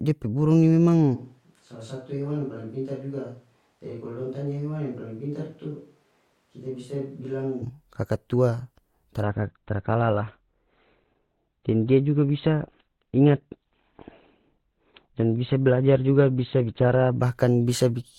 dia pe burung ini memang salah satu hewan yang paling pintar juga jadi kalu dong tanya hewan yang paling pintar tu kita bisa bilang kakatua tara kala lah deng dia juga bisa ingat dan bisa belajar juga bisa bicara bahkan bikin